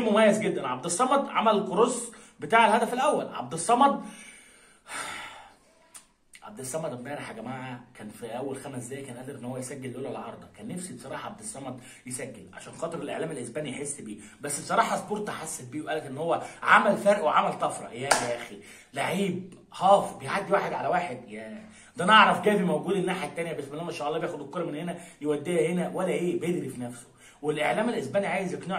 مميز جدا عبد الصمد عمل كروس بتاع الهدف الاول عبد الصمد عبد الصمد امبارح يا جماعه كان في اول خمس دقايق كان قادر ان هو يسجل لولا العارضه كان نفسي بصراحه عبد الصمد يسجل عشان خاطر الاعلام الاسباني يحس بيه بس بصراحه سبورت حست بيه وقالت ان هو عمل فرق وعمل طفره يا يا اخي لعيب هاف بيعدي واحد على واحد يا ده انا اعرف جافي موجود الناحيه الثانيه بسم الله ما شاء الله بياخد الكره من هنا يوديها هنا ولا ايه بدري في نفسه والاعلام الاسباني عايز يقنعني